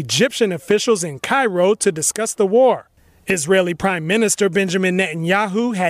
Egyptian officials in Cairo to discuss the war. Israeli Prime Minister Benjamin Netanyahu